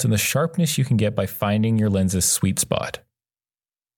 and the sharpness you can get by finding your lens's sweet spot.